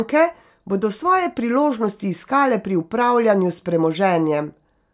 Banke bodo svoje priložnosti iskale pri upravljanju s premoženjem.